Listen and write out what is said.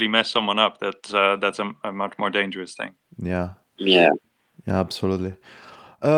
mess someone up, that uh, that's a, a much more dangerous thing. Yeah. Yeah. Yeah, absolutely.